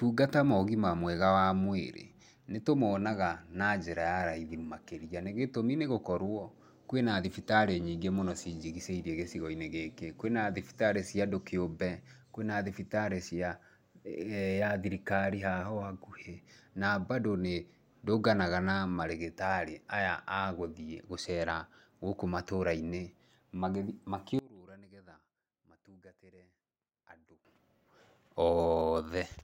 Motungata mo ũgima mwega wa mwĩrĩ, nĩ tũmonaga na njĩra ya raithi makĩria nĩ gĩtũmi nĩ gũkorwo kwĩna thibitarĩ nyĩngĩ cinjigicĩirĩe gĩcigo-inĩ gĩkĩ. Kwĩna thibitarĩ ciandũ kĩũmbe, kwĩna thibitarĩ ya thirikari haha ũũ hakuhĩ na mbandũ nĩ ndũnganaga na marigitarĩ aya a gũthiĩ gũcera gũkũ matũra-inĩ makĩũrũra nĩ getha matungatĩre andũ othe.